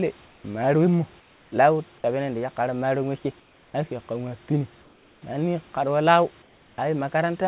maro weimo lau ta bennom yadda shakka maron weiche har shakko kan wa pini mandi karawa lau ayu makaranta